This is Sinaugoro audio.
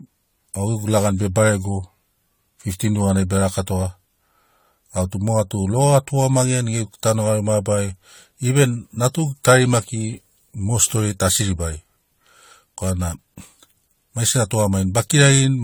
au gegu lagani be barego fifti nuganai ba rakatoga au tu moga logo a tugamagiani gegu tanu garori mabarariai even natugu tari maki mo stori tu asi ribari korana maigesina a tugamagini ba kirarini